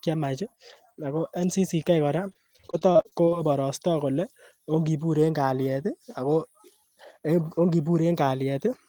chemiach ako National Council of Churches of Kenya kora koborostoo kole ongibur en kalyet ih ako ongibur en kalyet ih